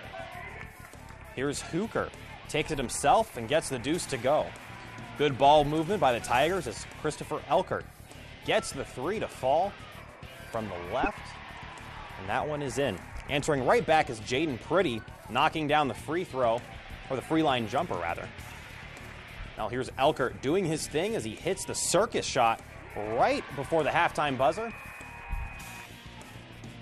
Here's Hooker. Takes it himself and gets the deuce to go. Good ball movement by the Tigers as Christopher Elkert gets the three to fall from the left. And that one is in. Answering right back is Jaden Pretty, knocking down the free throw, or the free line jumper rather. Now here's Elkert doing his thing as he hits the circus shot right before the halftime buzzer.